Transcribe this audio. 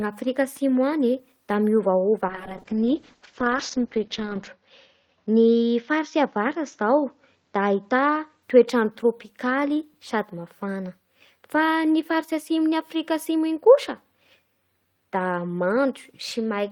Any Afrika Atsimo any e da miovaova araky ny faritsy ny toetr'andro. Ny faritsy avaratsy izao da ahità toetr'andro trôpikaly sady mafana. Fa ny faritsy atsimon'ny Afrika Atsimo iny kosa da mando sy maiky